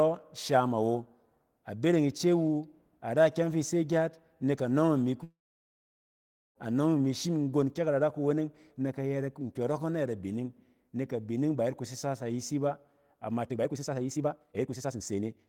sham awo a bereng ice wu, ara ikyɛng fi ise gyat. Nek anↄng ↄng imi anↄng imi shim nggon kɛ kada ra kuweneng nɛ ka yɛrɛ nkyↄrↄkↄng na yɛt abining nek abining ba ayet kusisas ayisi ba, amatek ba ayet kusisas ayisi ba, ayet kusisas nse ne.